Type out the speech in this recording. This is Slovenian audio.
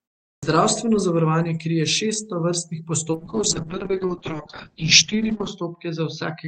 Zdravstveno zavarovanje krije šest tovrstnih postopkov za prvega otroka in štiri postopke za vsakega